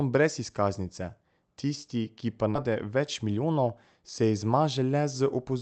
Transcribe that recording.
brez izkaznice, tisti, ki pa nakrade več milijonov, se izmaže le z